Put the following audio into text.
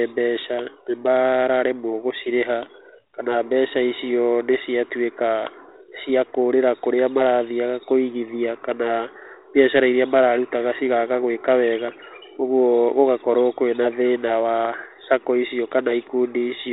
mbeca nĩmararemwo nĩgũcirĩha kana mbeca icio nĩciatwĩka ciakũrĩra kũrĩa marathiaga kũigithia kana mbiacara iria mararutaga cikaga gũka wega, ũguo gũgakorwo kwĩna thĩna wa SACCO icio kana ikundi icio